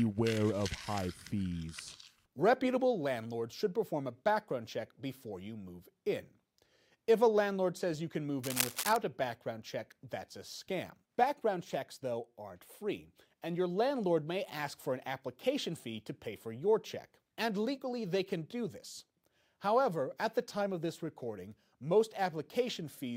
Beware of high fees. Reputable landlords should perform a background check before you move in. If a landlord says you can move in without a background check, that's a scam. Background checks, though, aren't free, and your landlord may ask for an application fee to pay for your check and legally they can do this. However, at the time of this recording, most application fees